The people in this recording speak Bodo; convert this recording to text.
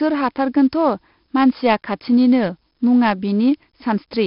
हाथारगोनथ मानसिया खाथिनिनो मुङा बिनि सानस्त्रि.